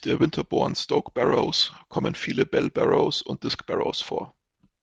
der "Winterbourne Stoke Barrows" kommen viele "Bell Barrows" und "Disk barrows" vor.